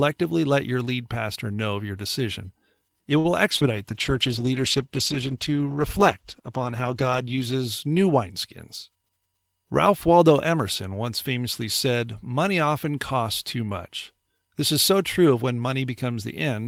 collectively let your lead pastor know of your decision. It will expedite the church's leadership decision to reflect upon how God uses new wineskins. Ralph Waldo Emerson once famously said, Money often costs too much. This is so true of when money becomes the end